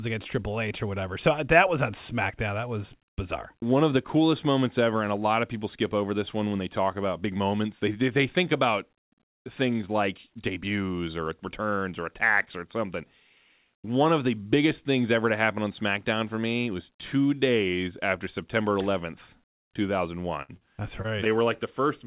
against Triple H or whatever. So uh, that was on SmackDown. That was bizarre. One of the coolest moments ever, and a lot of people skip over this one when they talk about big moments. They they, they think about things like debuts or returns or attacks or something. One of the biggest things ever to happen on SmackDown for me was two days after September 11th, 2001. That's right. They were like the first